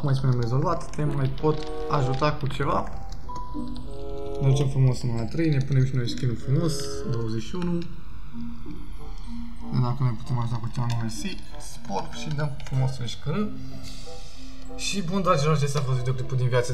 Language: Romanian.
îi spunem rezolvat, te mai pot ajuta cu ceva. Ne ducem frumos în mâna 3, ne punem și noi skin frumos, 21. De dacă ne putem ajuta cu ceva, C, sport și dăm frumos și scârâ. Și bun, dragilor, acesta a fost videoclipul din viața